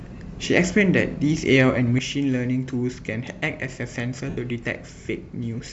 she explained that these A I and machine learning tools can hi act as A sensor to detect fake news